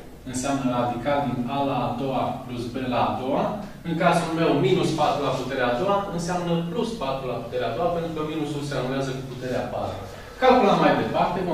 Înseamnă radical din A la a doua plus B la a doua. În cazul meu, minus 4 la puterea a doua înseamnă plus 4 la puterea a doua, pentru că minusul se anulează cu puterea 4. Calculăm mai departe,